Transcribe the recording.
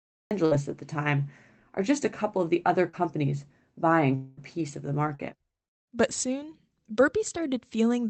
Angeles at the time, are just a couple of the other companies vying piece of the market. But soon, Burpy started feeling